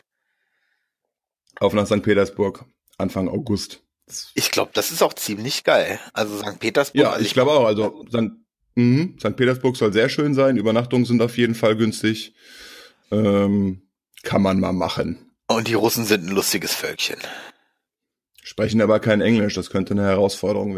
Auf nach St. Petersburg, Anfang August. Ich glaube, das ist auch ziemlich geil. Also St. Petersburg. Ja, also ich glaube auch. Also St. Mhm. St. Petersburg soll sehr schön sein. Übernachtungen sind auf jeden Fall günstig. Ähm, kann man mal machen. Und die Russen sind ein lustiges Völkchen. Sprechen aber kein Englisch. Das könnte eine Herausforderung